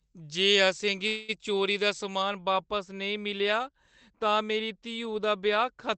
जे असें गी चोरी दा समान बापस नेईं मिलेआ, तां मेरी धीऊ दा ब्याह्